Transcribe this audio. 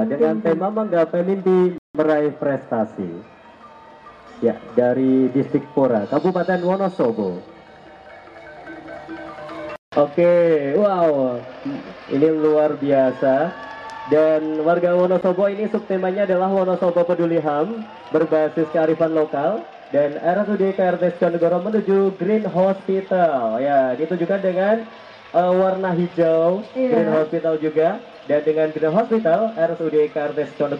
dengan tinggi. tema menggapai mimpi meraih prestasi. Ya, dari Distrik Pora, Kabupaten Wonosobo. Oke, wow. Ini luar biasa. Dan warga Wonosobo ini subtemanya adalah Wonosobo Peduli HAM berbasis kearifan lokal dan RSUD KRT Condegoro menuju Green Hospital. Ya, ditujukan dengan uh, warna hijau yeah. Green Hospital juga. Dan dengan Green Hospital, RSUD KRT